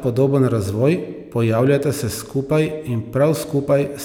podoben razvoj, pojavljata se skupaj in prav skupaj